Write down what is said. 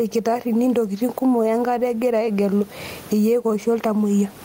ilkitarrini ntokitin kumok enkata egira aagelu ilkeek oisho iltamoyia.